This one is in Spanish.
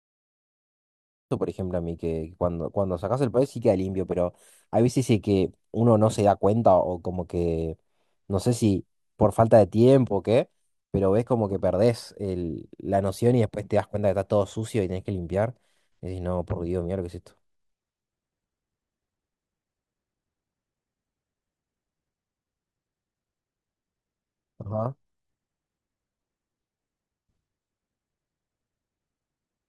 eso, por ejemplo, a mí, que cuando, cuando sacas el país sí queda limpio, pero hay veces de que uno no se da cuenta o como que, no sé si por falta de tiempo o qué, pero ves como que perdés el- la noción y después te das cuenta que está todo sucio y tenés que limpiar. Y decís, no, por Dios, mira lo que es esto. Ajá.